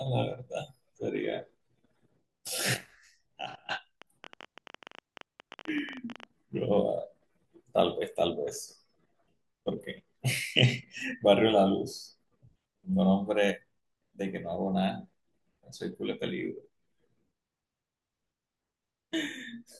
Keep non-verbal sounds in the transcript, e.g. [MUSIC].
la verdad, sería yo, tal vez, tal vez, porque [LAUGHS] Barrio La Luz, un nombre de que no hago nada, no soy culo de peligro.